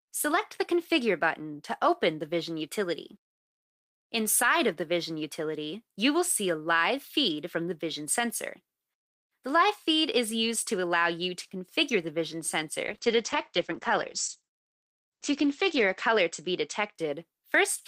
Select the Configure button to open the Vision utility. Inside of the Vision utility, you will see a live feed from the Vision sensor the live feed is used to allow you to configure the vision sensor to detect different colors. To configure a color to be detected, first